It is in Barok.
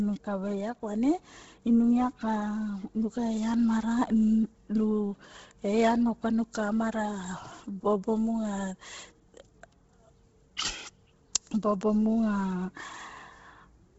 kanung mova ne nung vak nu ka evan diaran opa nu ka bobo maran mu